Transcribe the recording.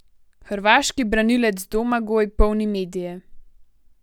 Hrvaški branilec Domagoj polni medije.